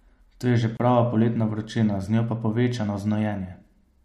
Tu je že prava poletna vročina, z njo pa povečano znojenje.